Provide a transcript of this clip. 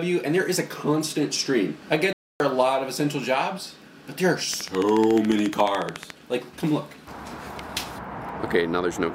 and there is a constant stream. I get are a lot of essential jobs, but there are so many cars. Like, come look. Okay, now there's no